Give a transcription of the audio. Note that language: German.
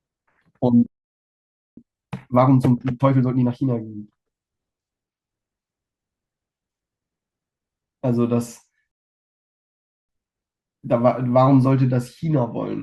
Und warum zum Teufel sollten die nach China gehen? Also das, da, wa- warum sollte das China wollen?